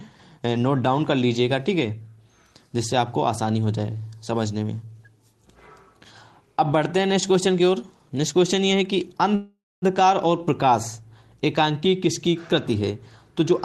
note down कर लीजिएगा ठीक है जिससे आपको आसानी हो जाए समझने में अब बढ़ते हैं नेक्स्ट क्वेश्चन की ओर नेक्स्ट क्वेश्चन ये है कि अंधकार और प्रकाश एकांकी किसकी कृति है तो जो